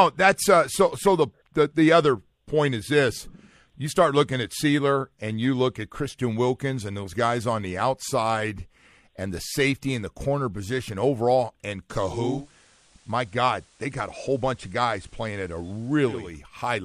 that's uh, so. So the, the the other point is this: you start looking at Sieler and you look at Christian Wilkins and those guys on the outside, and the safety and the corner position overall, and Kohou my God, they got a whole bunch of guys playing at a really high